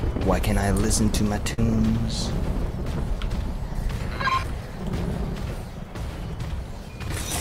Why can't I listen to my tunes?